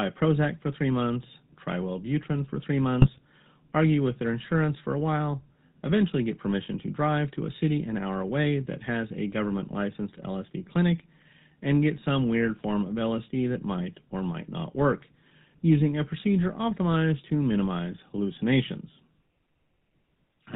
Prozac for three months, try Wellbutrin for three months, argue with their insurance for a while, eventually get permission to drive to a city an hour away that has a government licensed LSD clinic and get some weird form of LSD that might or might not work, using a procedure optimized to minimize hallucinations.